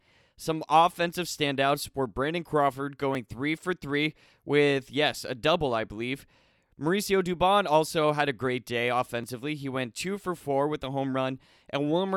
Some offensive standouts were Brandon Crawford going three for three with, yes, a double, I believe. Mauricio Dubon also had a great day offensively. He went two for four with a home run, and Wilmer